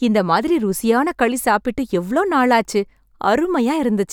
இந்த மாதிரி ருசியான களி சாப்பிட்டு எவ்ளோ நாளாச்சு. அருமையா இருந்துச்சு.